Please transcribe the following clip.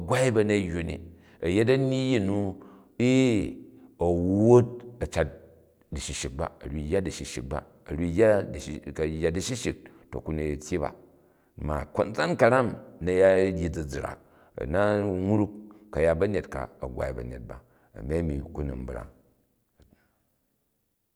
qwai da̱neywu ni, a̱ yet a̱yin nu ee, a̱ wwut, a cat dishishik ba, a̱ ryok yya dishishik ba, a̱ ryok yya dishishik, ku a̱ yya dishishik to kuni tyyi ba. Ma konzan karam na̱ ryi zizrak, a̱ na n wruk ka̱yat ba̱nyet ka, a gwai ba̱nyet ba a̱mi a̱mi kuni u bray.